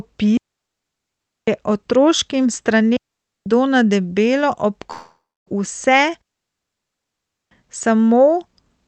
rokopis, je otroškim stranem nekdo na debelo obkrožil vse samo,